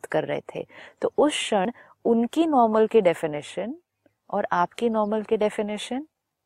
कर रहे थे तो उस क्षण उनकी नॉर्मल के डेफिनेशन और आपकी नॉर्मल के डेफिनेशन